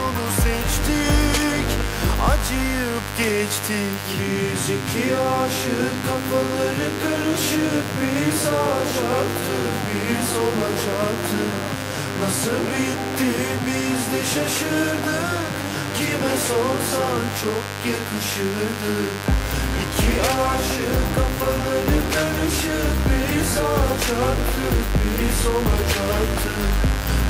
yolu seçtik acıyıp geçtik biz iki aşık kafaları karışık bir sağa çarptık bir sola çarptık nasıl bitti biz de şaşırdık Kime sorsan çok yakışırdık İki aşık kafaları karışık Bir sağa çarptık bir sola çarptık